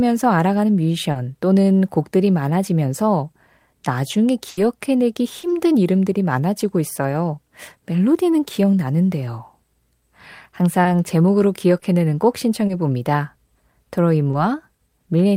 들으면서 알아가는 뮤지션 또는 곡들이 많아지면서 나중에 기억해내기 힘든 이름들이 많아지고 있어요. 멜로디는 기억나는데요. 항상 제목으로 기억해내는 곡 신청해 봅니다. 트로이무와